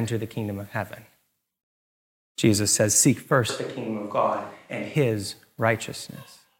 enter the kingdom of heaven. Jesus says, Seek first the kingdom of God and his righteousness.